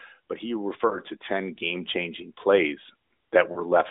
But he referred to 10 game changing plays that were left